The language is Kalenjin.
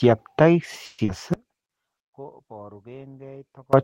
Telangiectasias togoch,